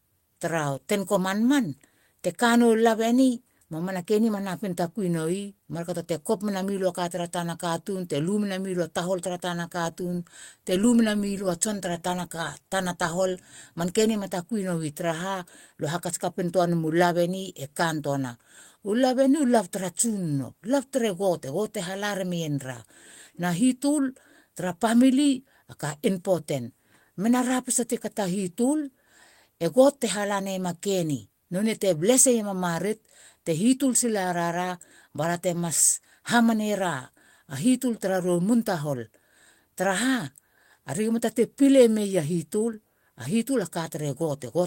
tara ten comanment te kanu love eni mamanake ni manapin takui noui. mar kato te kop mena mi a ka tara tana katun te lu mena milu a tahol tara tana katun. te lu menamilu a tson tara tana katun. manke ni ma takui i tara ha lue kamemu hakats kapinemua love eni. te kantoanu love eni love trae tsunono. love tre god. God te halarameienra na pamili aka impoten. mena ra pise ti katoa hitul e god te halanaiema keni nonei te bless e iema marit. hitul silarara ba ra te mas hamaneiera hitul tra u mun tahol tra ha aragi ma pile mei tu hitul. a hitul a ka tre god. God